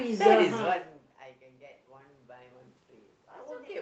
that is what I can get one buy one free it's okay